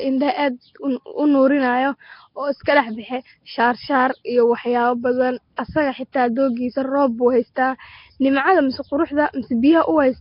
indaha aad unurinayo oo iskadaxbeye shashaar iyo waxyaabo badhan asiga hataa doogisa roob buu hysa nimcadha mise quruxda mise biyaha uu haysto